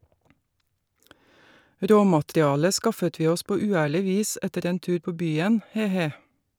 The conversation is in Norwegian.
Råmaterialet skaffet vi oss på uærlig vis etter en tur på byen, he he.